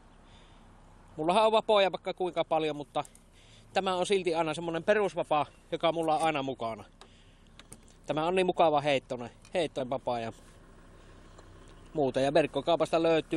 Mullahan on vapoja vaikka kuinka paljon, mutta tämä on silti aina semmonen perusvapaa, joka mulla on aina mukana. Tämä on niin mukava heittonen, heittonen vapaa ja muuta. Ja verkkokaupasta löytyy